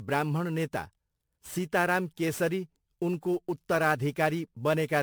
ब्राह्मण नेता सीताराम केसरी उनको उत्तराधिकारी बनेका